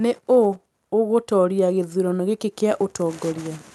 Nĩ ũ ũgũtooria gĩthurano gĩkĩ kĩa ũtongoria